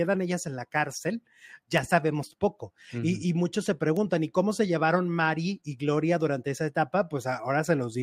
quedan ellas en la cárcel, ya sabemos poco. y, muchos se preguntan, ¿y cómo se llevaron Mari y Gloria durante esa etapa? Pues ahora se los